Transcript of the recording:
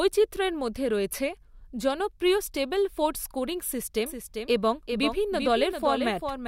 বৈচিত্রের মধ্যে রয়েছে জনপ্রিয় স্টেবলফোর্ড স্কোরিং সিস্টেম এবং বিভিন্ন দলের ফর্ম্যাট।